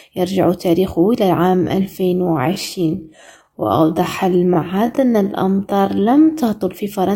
يرجع تاريخه إلى العام 2020 وأوضح المعهد أن الأمطار لم تهطل في